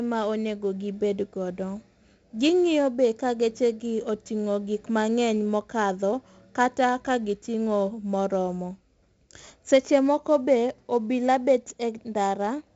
ma onego gibe godo. Ging'iyo be ka geche gi oting'o gik mang'eny mokadho kata ka giting'o moromo. Seche moko be obila bet e ndara